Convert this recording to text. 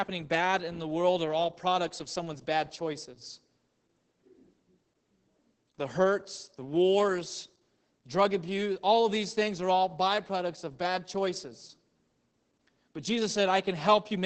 happening bad in the world are all products of someone's bad choices. The hurts, the wars, drug abuse, all of these things are all byproducts of bad choices. But Jesus said, I can help you